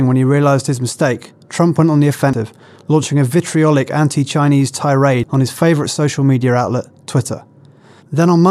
when he realised his mistake, Trump went on the offensive, launching a vitriolic anti Chinese tirade on his favourite social media outlet, Twitter. Then on